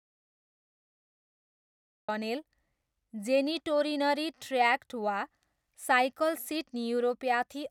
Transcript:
tunnel, genitourinary tract वा cycle seat neuropathy